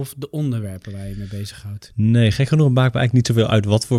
de onderwerpen waar je mee bezighoudt? Nee, gek genoeg maakt me eigenlijk niet zoveel uit wat voor